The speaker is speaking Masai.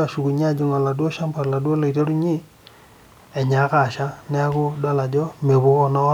enkishu ajing oladuo shamba oiterunyie enyakaa ashaa neeku edol Ajo mepukoo aikata